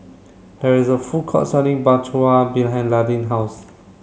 there is a food court selling Bratwurst behind Landin house